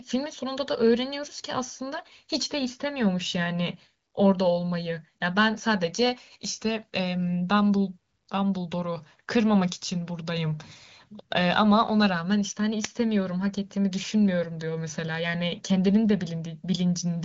filmin sonunda da öğreniyoruz ki aslında hiç de istemiyormuş yani orada olmayı. Ya ben sadece işte em, Dumble- Dumbledore'u kırmamak için buradayım ee, ama ona rağmen işte hani istemiyorum, hak ettiğimi düşünmüyorum diyor mesela. Yani kendinin de bilindi, bilincinde